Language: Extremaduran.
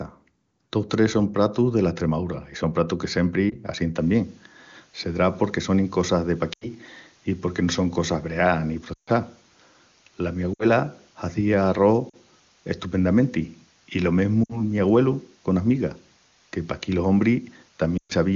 Tous tres son pratus dela Estremaúra i son pratus que siempri assientan bien. Sedrá porque sonin cosas de paquí i porque no son cosas breás ni processás. La mi agüela hazía l'arrós estupendamenti i lo mesmu'l mi agüelu conas migas, que paquí los ombris tamién s'avían